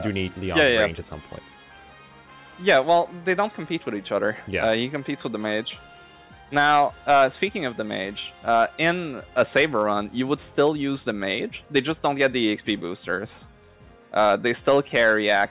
do need Leon's yeah, yeah. range at some point. Yeah, well, they don't compete with each other. Yeah. Uh, he competes with the mage. Now, uh, speaking of the mage, uh, in a Saber run, you would still use the mage. They just don't get the EXP boosters. Uh, they still carry Act